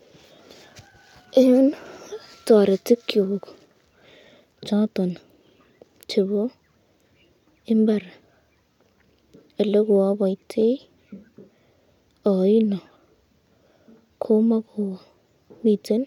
Eng toretikyuk choton chebo imbar, ole koabayteauno komakomiten